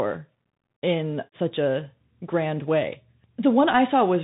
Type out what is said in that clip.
in such a grand way. The one I saw was